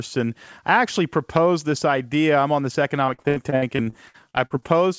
and I actually proposed this idea. I'm on this economic think tank, and I proposed